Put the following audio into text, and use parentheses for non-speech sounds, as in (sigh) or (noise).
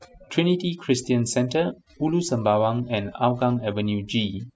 (noise) Trinity Christian Centre Ulu Sembawang and Hougang Avenue G